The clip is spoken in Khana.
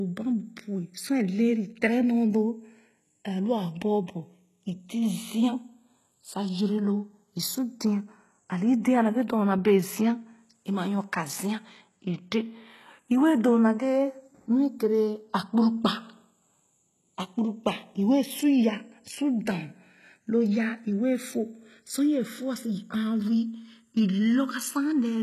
bu bann bui sor ee lɛɛra i tere nɔr loo ɛɛ lua aborbor u-tu zia sa yɛrɛ loo ee su dɛān a le bee i dean naghe dorna bee zia ee ma nyɔ ka-zia i dɛɛ i wɛɛ doo naghe nu i kere a kpuru kpa a kpuru kpa i wɛɛ su ya su daah lo ya i wɛɛ fo sor wɛɛ fo ah sa i āā wii i lōg as a lɛ